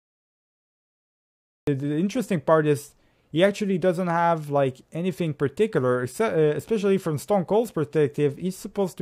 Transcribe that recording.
is, uh, the interesting part is he actually doesn't have like anything particular, except, uh, especially from Stone Cold's perspective. He's supposed to